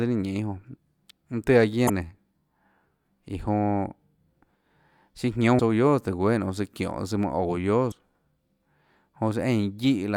ninâ ñinê jonã mønâ tøhê aã guianã nénå iã jonã siâ jñoúnâ tsouã guiohàs tùhå guéâ nonê tsøã çiónhå tsøã manã oúå guiohàs jonã tsøã eínã guíhã